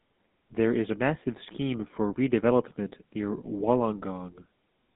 There is a massive scheme for redevelopment near Wollongong.